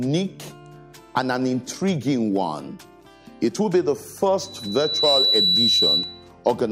unique and an intriguing one. It will be the first virtual edition